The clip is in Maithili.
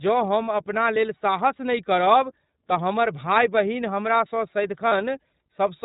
जँ हम अपना लेल साहस नहि करब, तँ हमर भाय बहिन हमरासँ सदिखन सबसँ